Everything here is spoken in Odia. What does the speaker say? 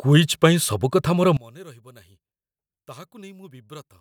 କୁଇଜ୍ ପାଇଁ ସବୁ କଥା ମୋର ମନେ ରହିବନାହିଁ, ତାହାକୁ ନେଇ ମୁଁ ବିବ୍ରତ ।